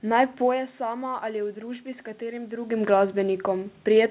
Naj poje sama ali v družbi s katerim drugim glasbenikom, prijetno